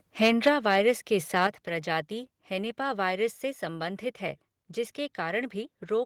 Hendra virus के साथ प्रजाति हेनिपावायरस से संबंधित है, जिसके कारण भी रोग